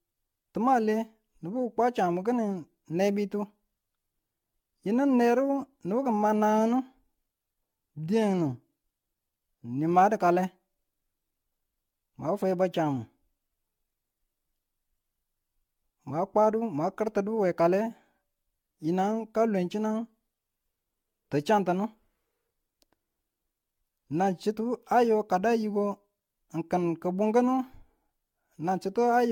ti̱n ale nibu ki kwa chaamu kini nebiyu kinu neru nibu ki man nanangu diinu nu madu kale mwan fwe ba chaamu mwan kwadu mwan kurtidu we kale yinang ka lweng chinang ti chantinu nan chitu ayo kada yiko ki̱n ki bunkini nan chitta ayo.